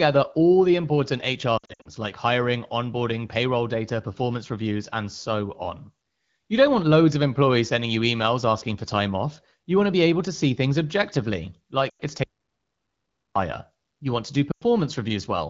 together all the important HR things like hiring, onboarding, payroll data, performance reviews, and so on. You don't want loads of employees sending you emails asking for time off. You want to be able to see things objectively, like it's taking hire. You want to do performance reviews well,